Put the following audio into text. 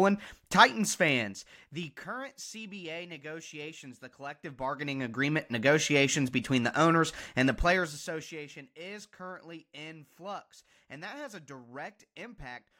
Rowland. Titans fans, the current CBA negotiations, the collective bargaining agreement negotiations between the owners and the Players Association is currently in flux. And that has a direct impact